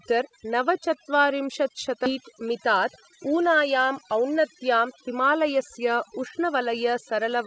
metre नवचत्वारिंशत्शतं फीट्मि तात् ऊनायाम् औन्नत्यां हिमालयस्य उष्णवलय सरल